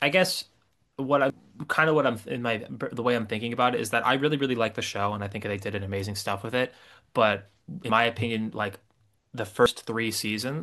I guess what I'm kind of what I'm in my the way I'm thinking about it is that I really really like the show and I think they did an amazing stuff with it, but in my opinion, like the first three seasons